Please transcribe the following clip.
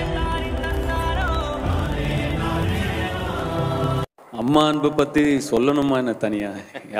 அம்மா அன்பு பத்தி சொல்லணுமா என்ன தனியா